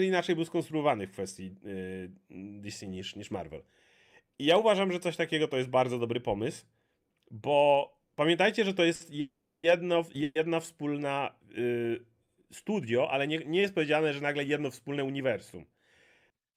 inaczej był skonstruowany w kwestii yy, DC niż, niż Marvel. I ja uważam, że coś takiego to jest bardzo dobry pomysł, bo Pamiętajcie, że to jest jedno, jedna wspólna yy, studio, ale nie, nie jest powiedziane, że nagle jedno wspólne uniwersum.